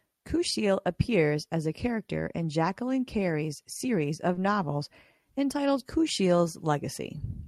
Kushiel appears as a character in Jacqueline Carey's series of novels entitled Kushiel's Legacy.